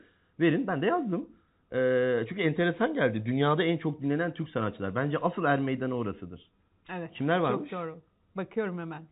verin. Ben de yazdım. E, çünkü enteresan geldi. Dünyada en çok dinlenen Türk sanatçılar. Bence asıl er meydanı orasıdır. Evet. Kimler varmış? Çok doğru. Bakıyorum hemen.